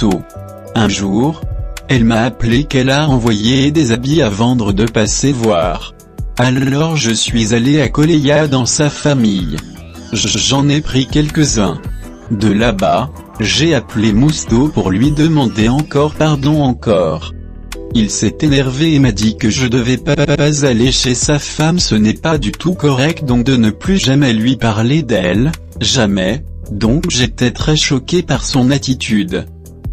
Un jour, elle m'a appelé qu'elle a envoyé des habits à vendre de passer voir. Alors je suis allé à Coléa dans sa famille. J'en ai pris quelques-uns. De là-bas, j'ai appelé Mousto pour lui demander encore pardon encore. Il s'est énervé et m'a dit que je devais pas aller chez sa femme ce n'est pas du tout correct donc de ne plus jamais lui parler d'elle, jamais, donc j'étais très choqué par son attitude.